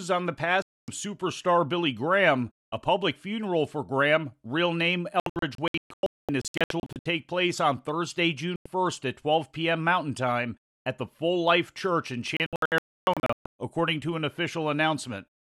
on the passing of superstar Billy Graham, a public funeral for Graham, real name Eldridge Wayne Coleman, is scheduled to take place on Thursday, June 1st at 12 p.m. Mountain Time at the Full Life Church in Chandler, Arizona, according to an official announcement.